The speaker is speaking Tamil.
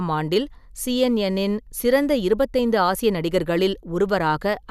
ஆண்டில் சிஎன்என் இன் "சிறந்த இருபத்தைந்து ஆசிய நடிகர்களில்" ஒருவராக